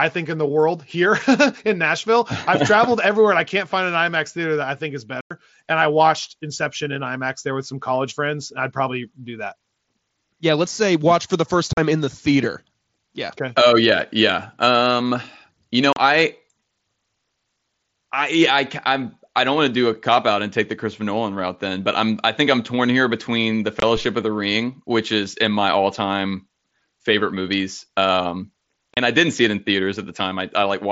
I think, in the world here in Nashville. I've traveled everywhere and I can't find an IMAX theater that I think is better. And I watched Inception in IMAX there with some college friends. I'd probably do that. Yeah, let's say watch for the first time in the theater. Yeah. Okay. Oh yeah, yeah. Um, you know, I, I, I, I'm, I don't want to do a cop out and take the Christopher Nolan route then, but I'm, I think I'm torn here between the Fellowship of the Ring, which is in my all time favorite movies. Um, and I didn't see it in theaters at the time. I, I like